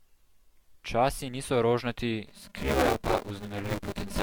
Časi niso rožnati, skrivajo pa vznemirljiv potencial!